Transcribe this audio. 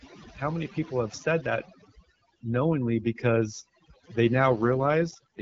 How many people have said that knowingly because they now realize they